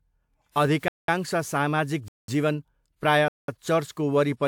अधिकांश सामाजिक जीवन प्रायः चर्चको वरिपरि